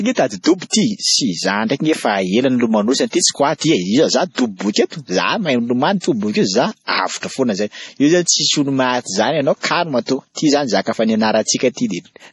nge tady dobo ty sy za ndraiky nge efa ela nilomanosana ty tsy quoi ty e, iza za dobo bôka eto za mahay milomany to bôkeo za avotra foana zay, io zany tsisy olo maty zany anao kalma to ty zany zaka efa nianaratsika ty de